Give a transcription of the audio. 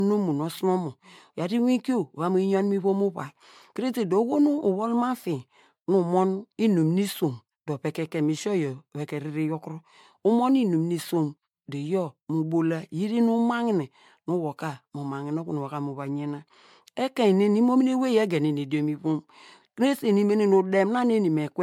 onomo nu osinomo, uyai te inwinkio uvai te mu yon mu ivom uvai, krese dor, oho nu unol mu afin nu umon inum nu isom dor, vekeke mu esio yor, vekeke rere yorkuro, umon inum nu isom dor iyor mu bola, iyor iyi te inum magne nu wor ka mu magne ma dor mu va yena ekein nem momini ewey egen eni edioni ke mu ivom, krese nu imenen mam mu udem na nu eni me kwe